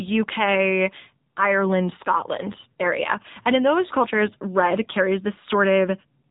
the uk Ireland, Scotland area. And in those cultures, red carries this sort of